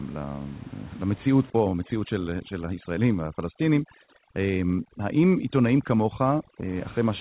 ל, למציאות פה, המציאות של, של הישראלים והפלסטינים. האם עיתונאים כמוך, אחרי, ש,